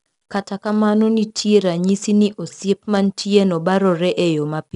Kata kamano nitie ranyisi ni osiep mantieno barore e yo